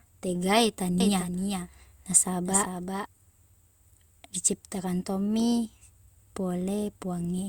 tegae tania nasaba ri ciptakan tommi pole puang e